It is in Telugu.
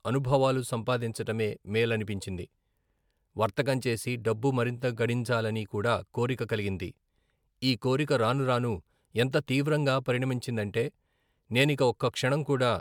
అనుభవాలు సంపాదించటమే మేలనపించింది. వర్తకంచేసి డబ్బు మరింత గడించాలని కూడా కోరిక కలిగింది. ఈ కోరిక రానురాను ఎంత తీవ్రంగా పరిణమించిందంటే నేనిక ఒక్క క్షణం కూడా